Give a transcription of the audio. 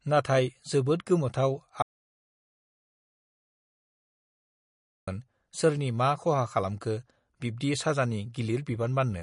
नाथाय जोबोद गोमोथाव सोरनि मा खहा खालामखो बिब्दि साजानि गिलिर बिबान बान्नॊ